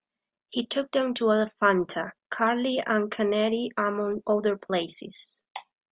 He took them to Elephanta, Karli and Kanheri among other places.